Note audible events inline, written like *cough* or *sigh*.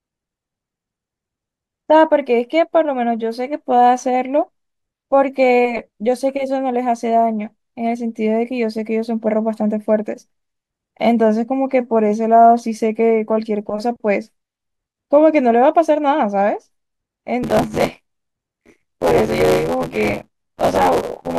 ah, porque es que por lo menos yo sé que puedo hacerlo, porque yo sé que eso no les hace daño, en el sentido de que yo sé que ellos son perros bastante fuertes. Entonces, como que por ese lado sí sé que cualquier cosa, pues, como que no le va a pasar nada, ¿sabes? Entonces, *laughs* por eso yo digo como que, o sea, u- como